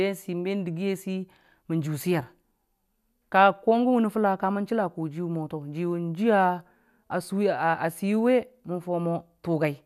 be dəgi sei mən jʊ swer gən wʊnə fula kamən chəla kojiyʊ mo juwi a seiyi we mən fam mo tugai,